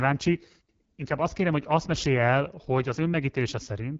kíváncsi. Inkább azt kérem, hogy azt mesélj el, hogy az ön megítélése szerint